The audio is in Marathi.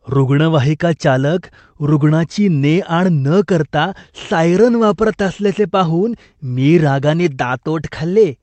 रुग्णवाहिका चालक रुग्णाची ने आण न करता सायरन वापरत असल्याचे पाहून मी रागाने दातओठ खाल्ले.